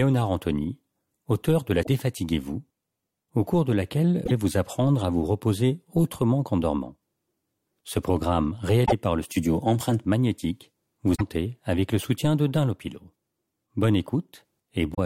Léonard Anthony, auteur de la Défatiguez-vous, au cours de laquelle vous apprendre à vous reposer autrement qu'en dormant. Ce programme, réalisé par le studio Empreinte Magnétique, vous présenté avec le soutien de Dunlopilo. Bonne écoute et bon à